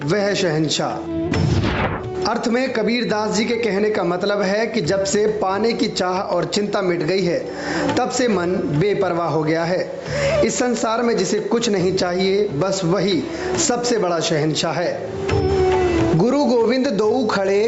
वह शहनशाह अर्थ में कबीर दास जी के कहने का मतलब है कि जब से पाने की चाह और चिंता मिट गई है तब से मन बेपरवाह हो गया है इस संसार में जिसे कुछ नहीं चाहिए बस वही सबसे बड़ा शहनशाह है गुरु गोविंद दो खड़े